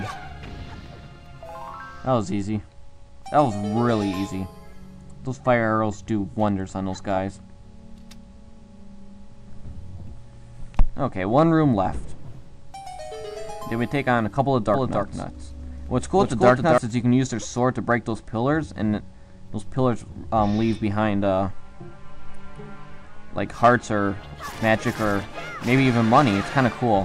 That was easy. That was really easy. Those fire arrows do wonders on those guys. Okay, one room left. Then we take on a couple of Dark Nuts. What's cool with the Dark Nuts is you can use their sword to break those pillars, and those pillars um, leave behind, uh, like, hearts or magic or maybe even money. It's kind of cool.